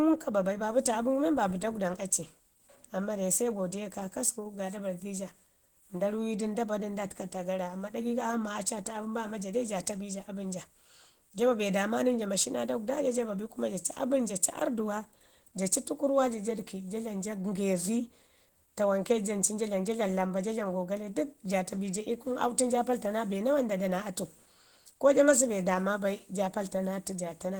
ngum ka ba bai, babu ta abən gu men babu dagwela aci amman daise godiya ii kaakasku gaada bari, di ja. Nda ruyi dən, nda ba dən, nda təka ta gara amman ɗagai daman ma aci aa ta abən bai amma ja ta bi ja abən ja. Jaba bedama nənja mashi naa dagwda ja, ja ba bin kuma ja ci abən ja ci arrduwa ja ci tukurruwa jo ja dəki, ja dlamu ja ngezi, tawanke jan cin ja dlami ja dlamu lambe, ja dlami gogale dək ja ta bi ja, ii kunu au tən jaa palta naa be nawan dado naa atu, ko ja masu be dama baija palta naa atu ja ta naab